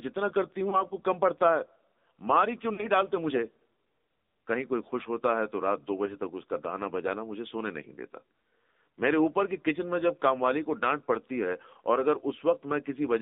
जितना करती हूं आपको कम पड़ता है मारी क्यों डालते मुझे कहीं कोई खुश होता है तो रात दो बजे तक उसका गाना बजाना मुझे सोने नहीं देता मेरे ऊपर के किचन में जब कामवाली को डांट पड़ती है और अगर उस वक्त मैं किसी